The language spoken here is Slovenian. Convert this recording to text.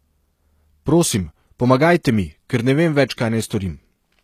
Prosim, pomagajte mi, ker ne vem več, kaj naj storim.